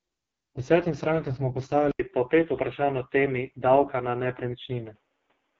Desetim strankam smo postavili po pet vprašanj o temi davka na nepremičnine.